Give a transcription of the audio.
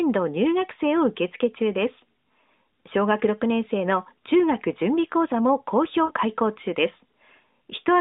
度入学生を受付中です小学6年生の中学準備講座も好評開講中です一